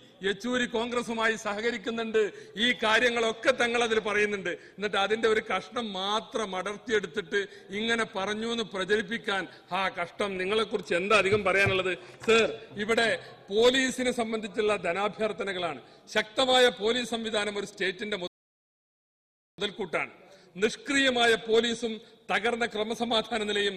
യെച്ചൂരി കോൺഗ്രസുമായി സഹകരിക്കുന്നുണ്ട് ഈ കാര്യങ്ങളൊക്കെ തങ്ങൾ അതിൽ പറയുന്നുണ്ട് എന്നിട്ട് അതിന്റെ ഒരു കഷ്ണം മാത്രം അടർത്തിയെടുത്തിട്ട് ഇങ്ങനെ പറഞ്ഞു എന്ന് പ്രചരിപ്പിക്കാൻ ആ കഷ്ടം നിങ്ങളെക്കുറിച്ച് എന്താ അധികം പറയാനുള്ളത് സർ ഇവിടെ പോലീസിനെ സംബന്ധിച്ചുള്ള ധനാഭ്യർത്ഥനകളാണ് ശക്തമായ പോലീസ് സംവിധാനം ഒരു സ്റ്റേറ്റിന്റെ മുതൽക്കൂട്ടാണ് നിഷ്ക്രിയമായ പോലീസും തകർന്ന ക്രമസമാധാന നിലയും